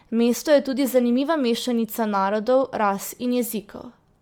Mesto je tudi zanimiva mešanica narodov, ras in jezikov.